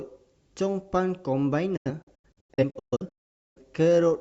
Chong Pang Combined Temple and Kerong